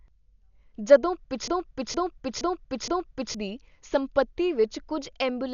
ਜਦੋਂ ਪਿਛਲੇ ਦੀ ਸੰਪਤੀ ਵਿੱਚ ਕੁੱਝ